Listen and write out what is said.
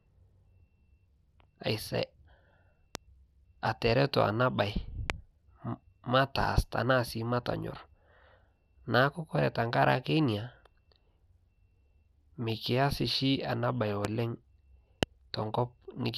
ateretoo ana bai mataaz tanaa sii matonyor naaku kore tangarakee inia mikiaz shi ana bai oleng tenkop